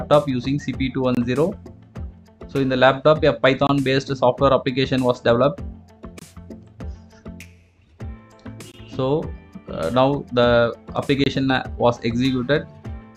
laptop using CP210. So in the laptop, a Python based software application was developed. So uh, now the application was executed